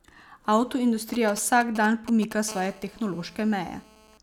Avtoindustrija vsak dan pomika svoje tehnološke meje.